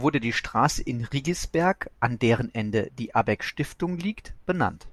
wurde die Strasse in Riggisberg, an deren Ende die Abegg-Stiftung liegt, benannt.